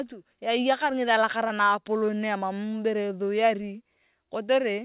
tu eyakar ngeth alakara naapolon ne emam ibere ithuyoari kotere